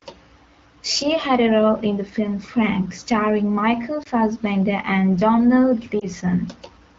She had a role in the film "Frank" starring Michael Fassbender and Domhnall Gleeson.